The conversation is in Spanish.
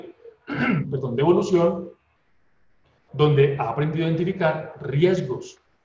perdón, de evolución donde ha aprendido a identificar riesgos,